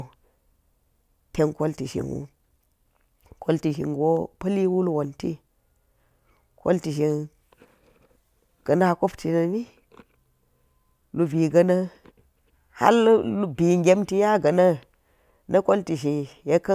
ten kolti shinwu, kolti shingo pallitdul wonti, kolti shin kana̱ kopti na̱mi, lubi ga̱na̱n hal lubi gemti nya ga̱na̱n na̱ kolti shinmi yekka̱n